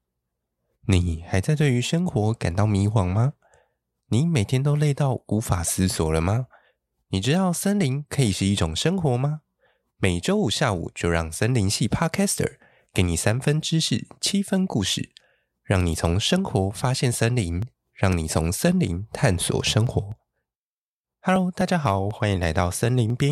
你还在对于生活感到迷惘吗？你每天都累到无法思索了吗？你知道森林可以是一种生活吗？每周五下午就让森林系 Podcaster 给你三分知识七分故事，让你从生活发现森林，让你从森林探索生活。Hello，大家好，欢迎来到森林边